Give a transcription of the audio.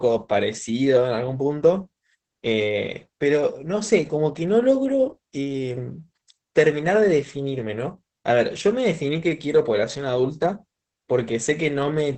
poco parecido en algún punto, eh, pero no sé, como que no logro eh, terminar de definirme, ¿no? A ver, yo me definí que quiero población adulta porque sé que no me,